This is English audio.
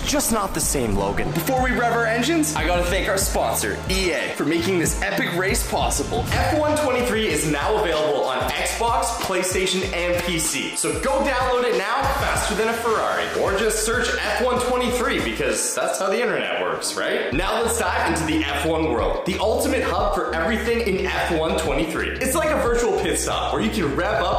just not the same, Logan. Before we rev our engines, I gotta thank our sponsor, EA, for making this epic race possible. F1 23 is now available on Xbox, PlayStation, and PC. So go download it now faster than a Ferrari, or just search F1 23 because that's how the internet works, right? Now let's dive into the F1 world, the ultimate hub for everything in F1 23. It's like a virtual pit stop where you can rev up